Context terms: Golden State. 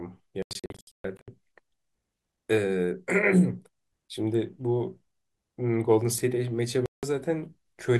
Ya şey zaten. eee, şimdi bu hmm, Golden State matchup'ında zaten